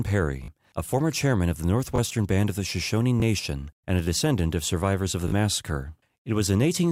Parry, a former chairman of the Northwestern Band of the Shoshone Nation and a descendant of survivors of the massacre. It was in